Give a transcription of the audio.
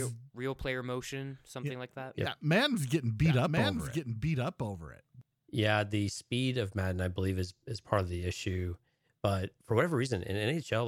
real, is real player motion, something yeah, like that. Yeah, Madden's getting beat up over it. Yeah, the speed of Madden, I believe, is is part of the issue. But for whatever reason, in NHL,